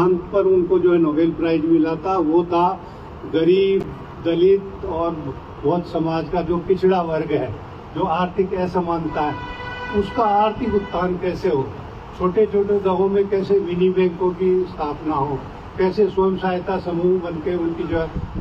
पर उनको जो है नोबेल प्राइज़ मिला था वो था गरीब दलित और बहुत समाज का जो पिछड़ा वर्ग है जो आर्थिक असमानता है उसका आर्थिक उत्थान कैसे हो छोटे छोटे गाँवों में कैसे मिनी बैंकों की स्थापना हो कैसे स्वयं सहायता समूह बन के उनकी जो है